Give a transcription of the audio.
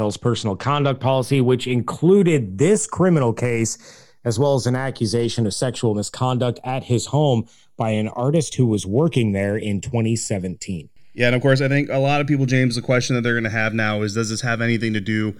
personal conduct policy, which included this criminal case, as well as an accusation of sexual misconduct at his home by an artist who was working there in 2017. Yeah, and of course, I think a lot of people, James, the question that they're going to have now is does this have anything to do